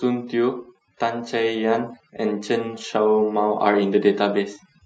Soon Tioe Tan Chay Yan and Chen Show Mao Are in The Database